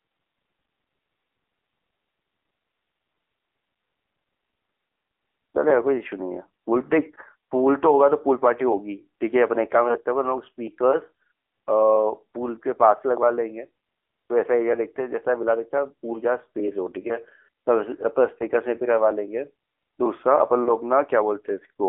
चलो यार कोई इशू नहीं है पूल देख पूल तो होगा तो पूल पार्टी होगी ठीक है अपने एक काम करते हैं अपन लोग स्पीकर्स पूल के पास लगवा लेंगे कोई ऐसा एरिया देखते हैं जैसा विला देखते हैं पूल का स्पेस हो ठीक है तो अपन स्पीकर से पे करवा लेंगे दूसरा अपन लोग ना क्या बोलते हैं इसको